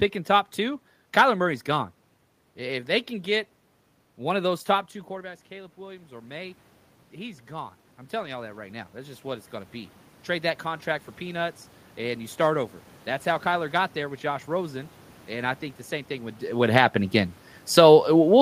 picking top two. Kyler Murray's gone. If they can get one of those top two quarterbacks, Caleb Williams or Maye, he's gone. I'm telling you all that right now. That's just what it's going to be. Trade that contract for peanuts and you start over. That's how Kyler got there with Josh Rosen. And I think the same thing would would happen again. So uh, we'll